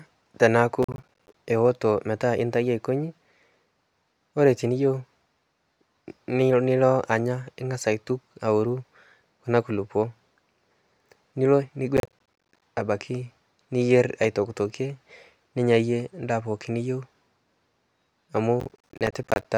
teneaku eotoo metaa intaiya aikonyii kore tiniyeu nilo anyaa ingaz alo aituk aworuu kuna kulipoo nilo nigwet abaki niyer aitoktokie ninyayie ndaa pooki niyeu amu netipat